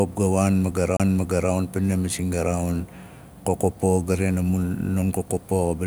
pop ga waan ma ga raain pana masing ga raain kokopo ga nen a mun non kokopo xa